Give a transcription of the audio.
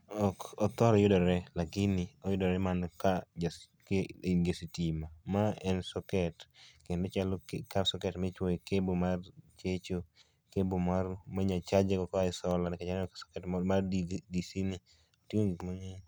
Ok othor yudore lakini oyudore mana ka ja stima, ka in gi sitima. Ma en socket kendo ochalo, ka socket michuoye cable mar checho, cable minyal chaje go koae solar nikech aneno mar DC ni, otingo gik mangeny